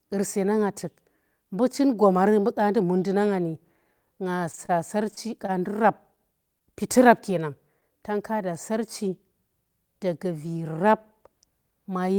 Qurse na nga tuk mbu chin gonar mbu qaandi mut ndi nanga ni, nga sa saarchi qaandi rap piti rap kenan tang ka da sarchi virap mayi